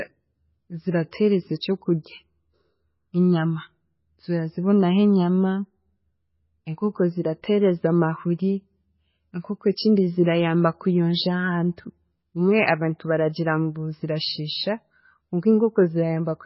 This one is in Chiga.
ziratuheereza ekyokurya; enyama, turazibonaho enyama, enkoko ziratuheereza amahuri, enkoko ekindi zirayamba kuyonja ahantu, bumwe abantu baragira ngu zirashiisha konka enkoko zirayaba